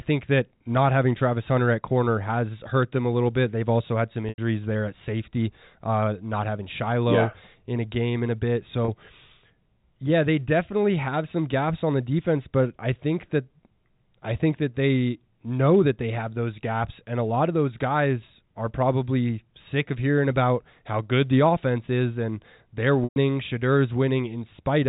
think that not having Travis Hunter at corner has hurt them a little bit. They've also had some injuries there at safety, uh, not having Shilo yeah. in a game in a bit. So, yeah, they definitely have some gaps on the defense, but I think that I think that they know that they have those gaps. And a lot of those guys are probably sick of hearing about how good the offense is and they're winning. Shedeur's winning in spite